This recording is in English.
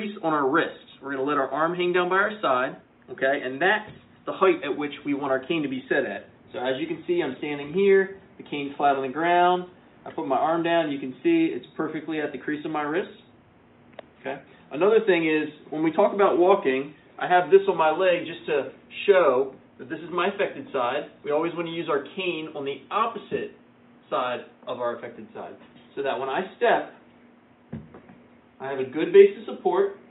on our wrist. We're going to let our arm hang down by our side. Okay, and that's the height at which we want our cane to be set at. So as you can see, I'm standing here. The cane's flat on the ground. I put my arm down, you can see it's perfectly at the crease of my wrist. Okay. Another thing is when we talk about walking, I have this on my leg just to show that this is my affected side. We always want to use our cane on the opposite side of our affected side so that when I step, I have a good base to support,